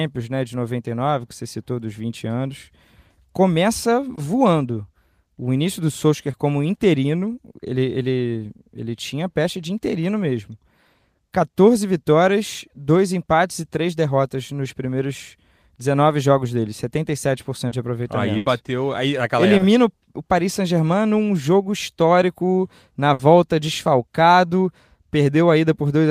Champions, né, de 99, que você citou dos 20 anos, começa voando. O início do Solskjaer como interino, ele, ele, ele tinha peste de interino mesmo. 14 vitórias, 2 empates e 3 derrotas nos primeiros 19 jogos dele, 77% de aproveitamento. Aí bateu, aí aquela Elimina o Paris Saint-Germain num jogo histórico, na volta desfalcado, Perdeu a ida por 2